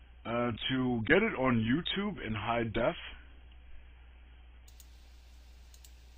uh, to get it on YouTube in high def